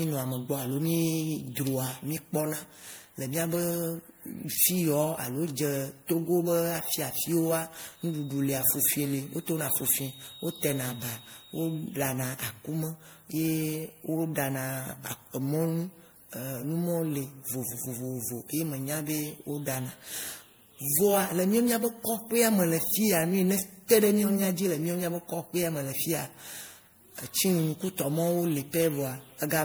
nɔ amegbɔ alo mì droa mì kpɔna. Le mìabe fiyawo dze Togo be afi afiwoa, ŋɖuɖu yi lea fufu li wo tona fufui, wo tena ba, wo ɖana akume, ye wo ɖana mɔlu. Numɔwo li vovovovo ye me nya be wò ɖana. Vɔa le mìawo mìabe koƒea me le fiya, nu yi ne te ɖe mìa dzi le mìɔ mìabe kɔƒea me le fiya, etsi nunu kudo tɔ mɔwo li pɛ voa, ega